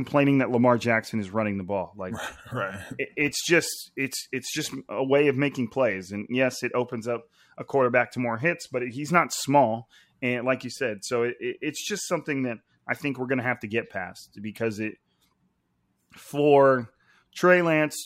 complaining that Lamar Jackson is running the ball. Like, right. it, it's just it's it's just a way of making plays. And yes, it opens up a quarterback to more hits, but he's not small and like you said, so it, it's just something that I think we're going to have to get past because it for Trey Lance